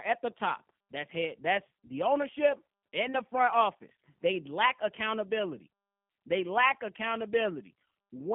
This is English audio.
at the top. That's head. That's the ownership and the front office. They lack accountability. They lack accountability.